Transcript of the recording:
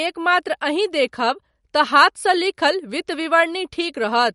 एकमात्र अहीं देखब, तँ हाथसँ लिखल, वित्त विवरणी ठीक रहत।